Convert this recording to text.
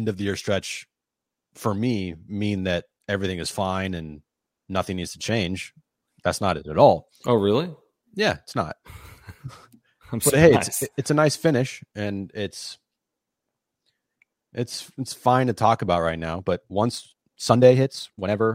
of the year stretch for me mean that everything is fine and nothing needs to change. That's not it at all. Oh, really? Yeah, it's not. I'm so but, hey, nice. it's, it's a nice finish, and it's it's it's fine to talk about right now, but once Sunday hits, whenever